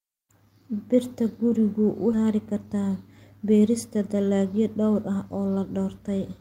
Beerta gurigu saari kartaa beerista dalagyo dhowr ah oo la doortay.